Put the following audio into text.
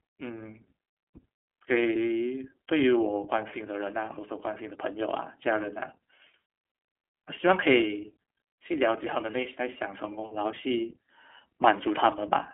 嗯，给对于我关心的人啊，我所关心的朋友啊、家人啊。我希望可以去了解他们内心在想什么，然后去满足他们吧，